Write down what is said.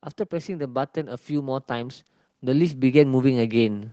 after pressing the button a few more times the lift began moving again